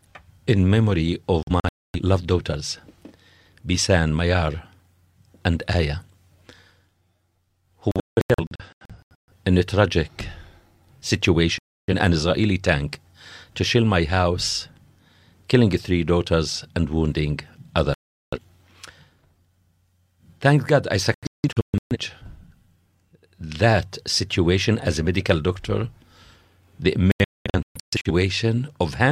in memory of my loved daughters, Bisan, Mayar, and Aya, who were killed in a tragic situation an Israeli tank to shell my house, killing three daughters and wounding others. Thank God I succeeded to manage that situation as a medical doctor the emergent situation of